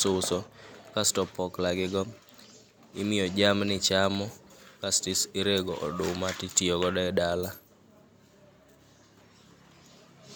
misuso, kasto opokla gigo imiyo jamni chamo. Kasti is rego oduma titiyo godo e dala.